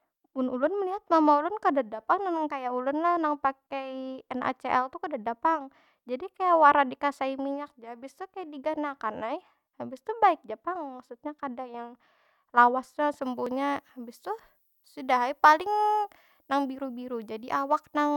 mun ulun melihat, mama ulun kadeda pang kaya ulun, nang pakai nacl tu kadeda pang. Jadi kaya wara dikasai minyak ja. Habis tu kaya digana akan ai, habis tu baik ja pang. Maksudnya kada yang lawas lo sembuhnya. Habis tu sudah ai, paling nang biru- biru ja di awak nang